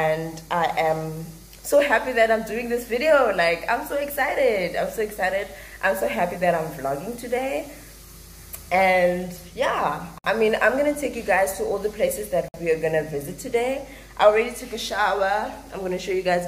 and I am so happy that I'm doing this video. Like I'm so excited. I'm so excited. I'm so happy that I'm vlogging today. And yeah, I mean, I'm gonna take you guys to all the places that we are gonna visit today. I already took a shower. I'm gonna show you guys